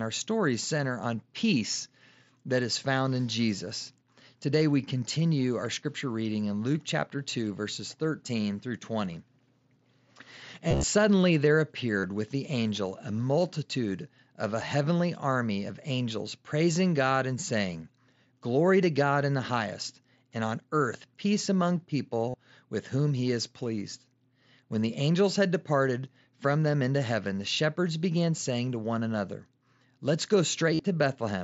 our stories center on peace that is found in Jesus. Today, we continue our scripture reading in Luke chapter 2, verses 13 through 20. And suddenly there appeared with the angel a multitude of a heavenly army of angels praising God and saying, Glory to God in the highest, and on earth peace among people with whom he is pleased. When the angels had departed, from them into heaven, the shepherds began saying to one another, Let's go straight to Bethlehem,